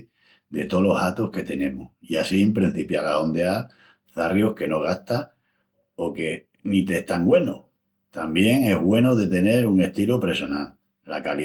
de tolos hatus que tenemus i assín prencipial a hondeal çarrius que no gastas o que ni t'están güenus. Tamién es güenu de tenel un astilu pressonal. La calidá